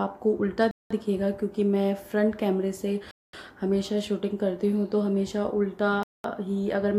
आपको उल्टा दिखेगा क्योंकि मैं फ्रंट कैमरे से हमेशा शूटिंग करती हूँ तो हमेशा उल्टा ही अगर